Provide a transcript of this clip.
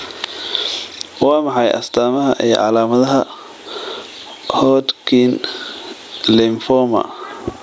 Waa maxay astaamaha iyo calaamadaha Hodgkin lymphoma?